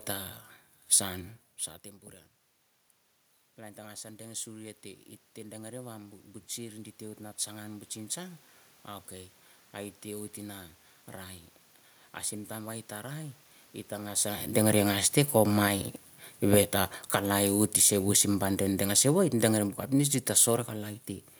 waihteh sun sateburiuh malang tah dang sureh ateh hitah dangerah wah buh chirr. Giteh tsang han buh tsing, ok haiyahteh wohot na rai. Ah simbutime wai hete raih hiatagaetah dangereh gasteh kohmai, wehta kolai washt sehwoth nah bundeh dangah sovoih. Ateh dang sowoih abuh capnist ateh sorh kalaiteh.